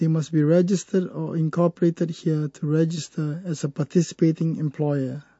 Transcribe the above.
must be registered or incorporated here to register as a participating employer